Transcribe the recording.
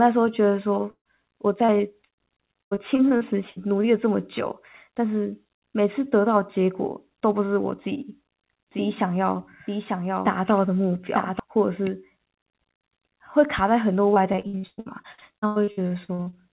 那时候觉得说，我在我青春时期努力了这么久，但是每次得到结果都不是我自己理想要。达到的目标，或者是会卡在很多外在因素嘛？那我会觉得说，